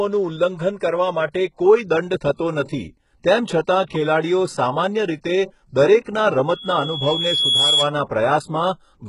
ઉલ્લંઘન કરવા માટે કોઈ દંડ થતો નથી, તેમ છતાં ખેલાડીઓ સામાન્ય રીતે દરેકના રમતના અનુભવને સુધારવાના પ્રયાસમાં